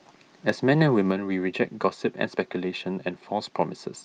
as men and women we reject gossip and speculation and false promises